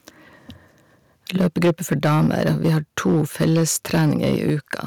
Løpegruppe for damer, og vi har to fellestreninger i uka.